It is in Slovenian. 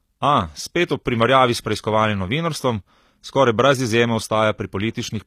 A, spet ob primerjavi s preiskovalnim novinarstvom, skoraj brez izjeme ostaja pri političnih